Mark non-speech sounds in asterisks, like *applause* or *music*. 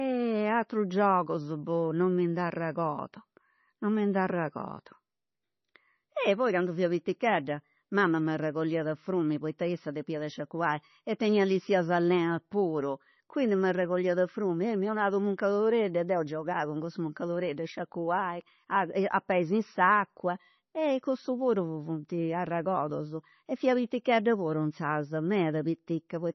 aterus giogus, boh, non mi nd'arregordu, non mi nd'arregordu. *hesitation* poi candu fia pitichedda mama m'arregolliat a frumini poita issa depiat sciacuai e teniat lissias alenas puru, quindi m'arregolliat a frumini e mi 'onat u' muccadoreddu e deu giogà cun cussu muccadoreddu a sciacuai, *hesitation* a pei in s'acua, cussus puru funt arregordus e fia piticheda puru insaras, meda pitica, poita